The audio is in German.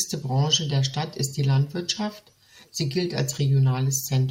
Branche der Stadt ist die Landwirtschaft, sie gilt als regionales